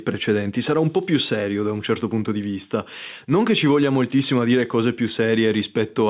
precedenti, sarà un po' più serio da un certo punto di vista. Non che ci voglia moltissimo a dire cose più serie rispetto